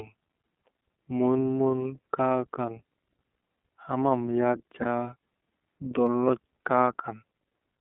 monmon kaa kan hamam yak jaa dolloj kaa kan